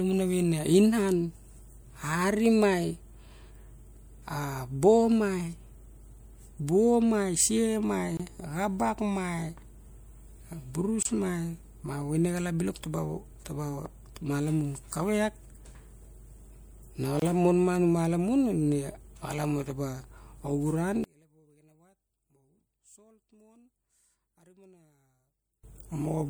mun an vaine inan ari mai e a bo ma e buo maie sie maie akabak maie a burus maie ma vaine axalap bilok taba ta mala mun kaveiak na xalap mun ma nu mala mu nine ala taba ovuran elep erexenacat mo xun sla man ari ma na mo